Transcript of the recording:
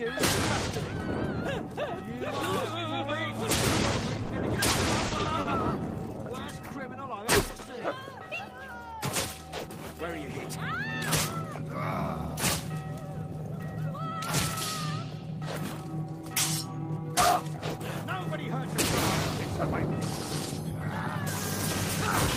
you into custody. You are the Worst criminal I've ever seen. Where are you hit? Ah! Nobody hurts a dog. It's a